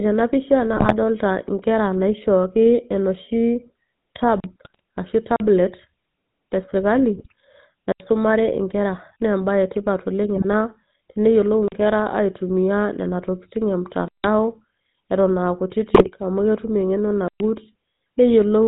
tenapisha, na kadolta inkera naishooki enoshi tab ashu tablet, esirkali, naisumare inkera. Nebae etipat oleng' ina, teneyiolou inkera aitumia nena tokiting emtandao, etok akutitik. Amu ketum eng'eno nagut, neyiolou